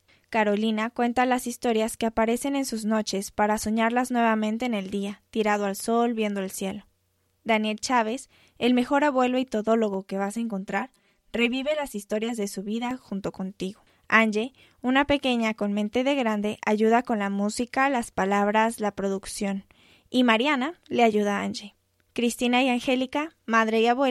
Carolina cuenta las historias que aparecen en sus noches para soñarlas nuevamente en el día, tirado al sol, viendo el cielo. Daniel Chávez, el mejor abuelo y todólogo que vas a encontrar, revive las historias de su vida junto contigo. Angie, una pequeña con mente de grande, ayuda con la música, las palabras, la producción. Y Mariana le ayuda a Angie. Cristina y Angélica, madre y abuela,